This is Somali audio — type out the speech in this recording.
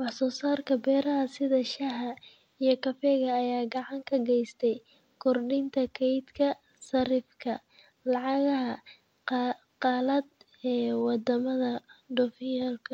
Wax soo saarka beeraha sida shaaha iyo kafeega ayaa gacan ka geysta kordhinta kaydka sarifka lacagaha qalaad ee wadamada dhoofiya.